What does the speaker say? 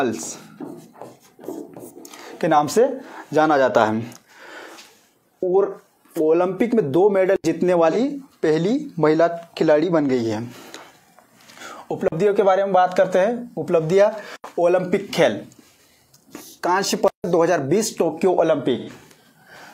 girls के नाम से जाना जाता है और ओलंपिक में दो मेडल जीतने वाली पहली महिला खिलाड़ी बन गई है उपलब्धियों के बारे में बात करते हैं उपलब्धियां ओलंपिक खेल कांस्य पदक 2020 टोक्यो ओलंपिक